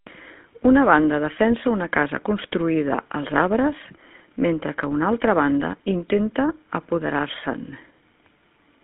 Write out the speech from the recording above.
Una banda defensa una casa construïda als arbres mentre que una altra banda intenta apoderar-se'n.